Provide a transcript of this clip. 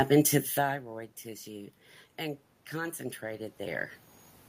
up into thyroid tissue and concentrated there.